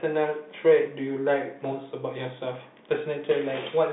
personal trait do you like most about yourself personal trait like what is